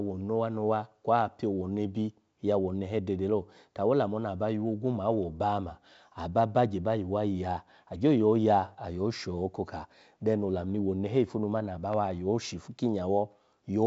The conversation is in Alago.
wo nowa nowa kwa pyo onebi, ya wo onehe dede lo, to awo lamu oni aba yogwu ma awoba ma, aba bagye ba yuwa yi ya, agyo yoya ayo sho okoka, den olamu ni wo onehe ifu nu mani aba yo shifu kinyawo